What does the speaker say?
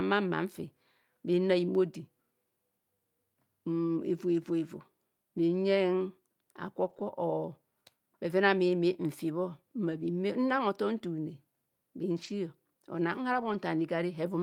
bho ma. ng fi bhinana imu ode. Ivu- ivu- ivu bhinyeng. akwo or bheven a mmu inti. bho. Nang hothom ntaano munne insi onang hare bhinthaan. Igari hevun